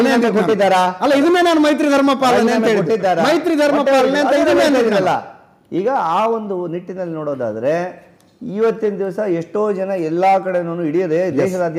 ಅಂತ ಕೊಟ್ಟಿದ್ದಾರಾ ಅಲ್ಲ ಇದನ್ನೇ ನಾನು ಮೈತ್ರಿ ಧರ್ಮ ಪಾಲನೆ ಅಂತ ಕೊಟ್ಟಿದ್ದಾರೆ ಮೈತ್ರಿ ಧರ್ಮ ಪಾಲನೆ ಅಂತ ಇದನ್ನೇ ಈಗ ಆ ಒಂದು ನಿಟ್ಟಿನಲ್ಲಿ ನೋಡೋದಾದ್ರೆ ಇವತ್ತಿನ ದಿವಸ ಎಷ್ಟೋ ಜನ ಎಲ್ಲಾ ಕಡೆನೂ ಇಡೀ ದೇಶದಾದ್ಯಂತ